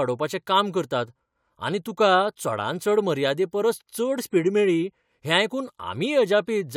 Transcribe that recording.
वाडोवपाचें काम करतात आनी तुका चडांत चड मर्यादे परस चड स्पिड मेळ्ळी हें आयकून आमीय अजापीत